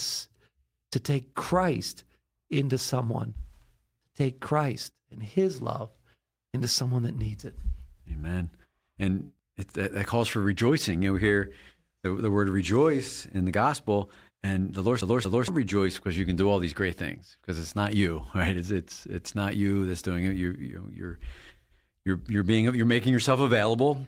to take Christ into someone? to Take Christ and his love into someone that needs it. Amen. And it, that, that, calls for rejoicing. You know, we hear the, the word rejoice in the gospel, and the Lord don't rejoice because you can do all these great things, because it's not you, right? It's it's it's not you that's doing it. You, you you're you're you're being you're making yourself available.